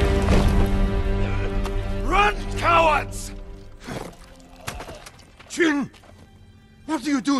Run, cowards! Jin! What are you doing?